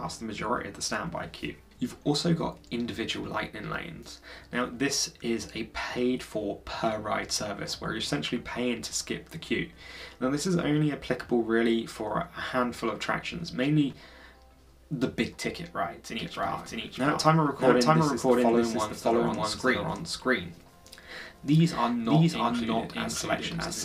the majority of the standby queue. You've also got individual lightning lanes. Now this is a paid for per ride service where you're essentially paying to skip the queue. Now this is only applicable really for a handful of attractions, mainly the big ticket rides in each park. Now at time of recording, this is the following ones that are on screen. These are not included as selections in the